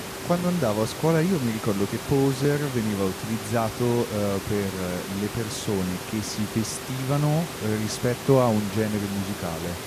quando andavo a scuola io mi ricordo che Poser veniva utilizzato, ehm, per eh, le persone che si vestivano eh, rispetto a un genere musicale.